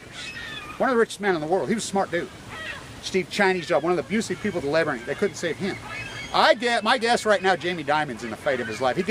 one of the richest men in the world. He was a smart dude. Steve Chinese job, one of the Busey people delivering. They couldn't save him. I get my guess right now, Jamie Dimon's in the fight of his life. He